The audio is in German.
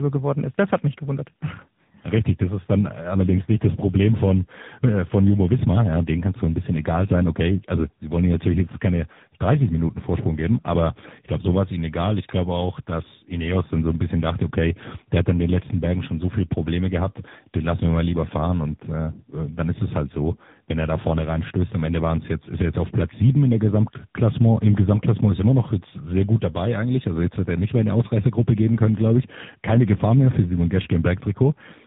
so geworden ist, das hat mich gewundert. Richtig, das ist dann allerdings nicht das Problem von, äh, von Jumo Wismar. Ja, denen kannst du ein bisschen egal sein. Okay, also sie wollen ihnen natürlich jetzt keine 30 Minuten Vorsprung geben, aber ich glaube, so war es ihnen egal. Ich glaube auch, dass Ineos dann so ein bisschen dachte, okay, der hat dann den letzten Bergen schon so viele Probleme gehabt, den lassen wir mal lieber fahren und äh, dann ist es halt so, wenn er da vorne reinstößt. Am Ende waren es jetzt, ist er jetzt auf Platz 7 in der Gesamtklassement. Im Gesamtklassement ist immer noch jetzt sehr gut dabei eigentlich. Also jetzt wird er nicht mehr in die Ausreißergruppe gehen können, glaube ich. Keine Gefahr mehr für Simon Geschke im Bergtrikot.